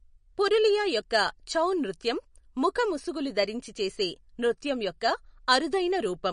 పురులియా యొక్క ఛౌ నృత్యం ముఖ ముసుగులు ధరించి చేసే నృత్యం యొక్క అరుదైన రూపం.